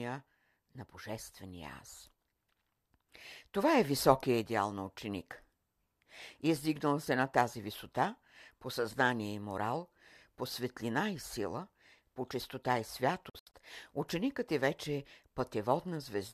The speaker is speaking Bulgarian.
на божествения аз. Това е високия идеал на ученик. Издигнал се на тази висота, по съзнание и морал, по светлина и сила, по чистота и святост, ученикът е вече пътеводна звезда,